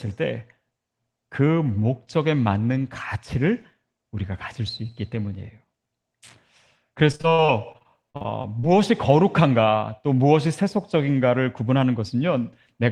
했을 때 그 목적에 맞는 가치를 우리가 가질 수 있기 때문이에요. 그래서 어, 무엇이 거룩한가 또 무엇이 세속적인가를 구분하는 것은요 내가